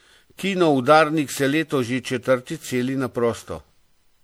Kino Udarnik se letos že četrtič seli na prosto.